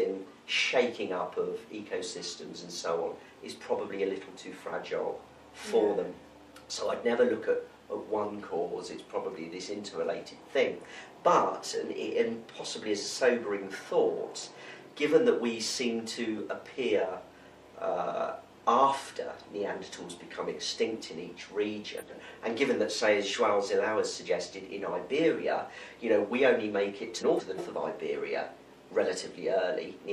shaking up of ecosystems and so on is probably a little too fragile for yeah. them. So I'd never look at, at one cause, it's probably this interrelated thing. But, and, and possibly as a sobering thought, given that we seem to appear uh, after Neanderthals become extinct in each region. And given that, say, as Joao Zilhao has suggested, in Iberia, you know, we only make it to the north of Iberia relatively early.